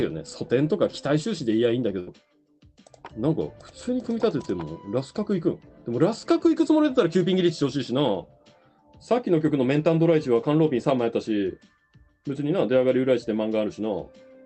けどね。素点とか期待収支で言いやいいんだけど。なんか、普通に組み立てても、ラス角行くん。でも、ラス角行くつもりだったらキューピンギリッチしてほしいしな。さっきの曲のメンタンドライチはカンローピン3枚やったし、別にな、出上がり裏市で漫画あるしな。